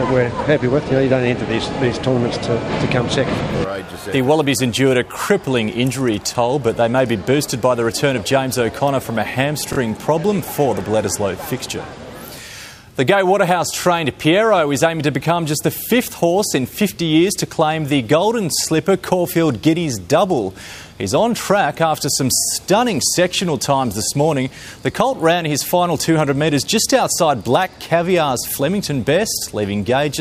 that we're happy with. You know, you don't enter these, these tournaments to, to come second. The Wallabies endured a crippling injury toll, but they may be boosted by the return of James O'Connor from a hamstring problem for the Bledisloe fixture. The Gai Waterhouse trained Pierro is aiming to become just the fifth horse in 50 years to claim the Golden Slipper Caulfield Guineas double. He's on track after some stunning sectional times this morning. The colt ran his final 200 metres just outside Black Caviar's Flemington best, leaving Gay